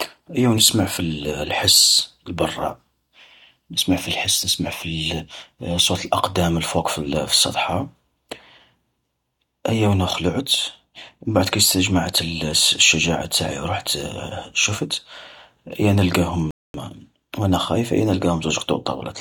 ايا ونسمع في الحس البرا. نسمع في الحس نسمع في الصوت الأقدام الفوق في في السطحة، ايا و انا خلعت، بعد كي استجمعت الس-شجاعة تاعي ورحت شفت، ايا نلقاهم وانا خايف ايا نلقاهم زوج قطوطة ولا